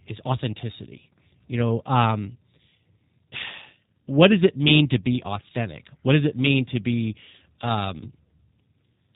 is authenticity. You know, um, what does it mean to be authentic? What does it mean to be um,